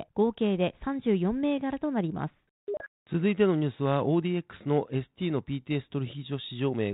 合計で34銘柄となります。続いてのニュースは ODX の ST の PTS 取引所市場名